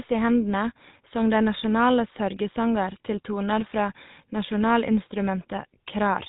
i hendene song dei nasjonale sørgesongar til tonar frå nasjonalinstrumentet krar.